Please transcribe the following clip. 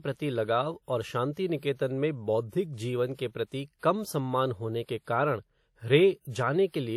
प्रति लगाव और शांतिनिकेतन में बौद्धिक जीवन के प्रति कम सम्मान होने के कारण रे जाने के लिए